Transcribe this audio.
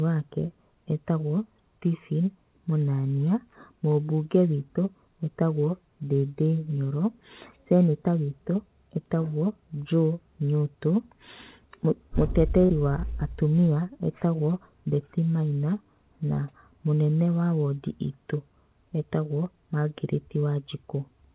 wake etagwo Stephen Mũnania, Mũbunge witũ etagwo Ndĩndĩ Nyoro, Ceneta witũ etagwo Joe Nyotu, mũteteri wa atumia etagwo Betty Maina na mũnene wa wondi itũ etagwo Margaret Wanjikũ.